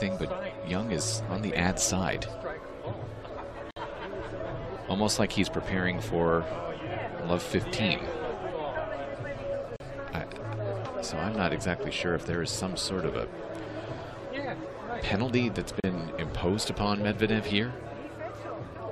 but Young is on the ad side. Almost like he's preparing for love 15. I, so I'm not exactly sure if there is some sort of a penalty that's been imposed upon Medvedev here.